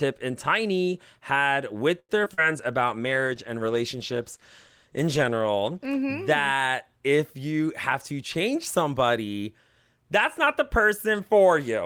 Tip and Tiny had with their friends about marriage and relationships in general, mm-hmm. that if you have to change somebody, that's not the person for you.